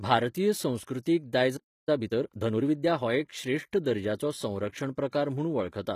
भारतीय संस्कृतीक दायजा भितर धनुर्विद्या हो एक श्रेश्ठ दर्ज्याचो संरक्षण प्रकार म्हूण वळखतात.